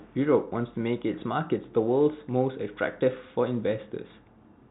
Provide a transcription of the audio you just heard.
Europe wants to make its markets the world's most attractive for investors